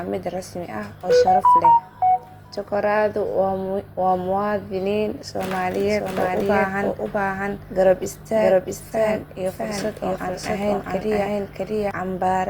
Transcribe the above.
mid rasmi ah oo sharaf leh. Chokoraadu waa muwaadiniin Soomaaliyeed oo u baahan garab istaag, faham iyo fursad aan ahayn kaliya canbaarayn